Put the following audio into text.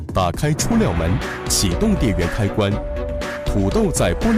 打开出料门，启动电源开关。土豆在拨